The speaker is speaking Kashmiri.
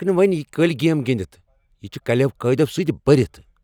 نہٕ وۄنۍ یہ کٔلۍ گیم گنٛدتھ۔ یہ چھ کَلیو قاعدو سۭتۍ بٔرتھ